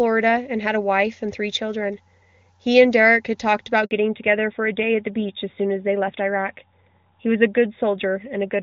Florida and had a wife and three children. He and Derek had talked about getting together for a day at the beach as soon as they left Iraq. He was a good soldier and a good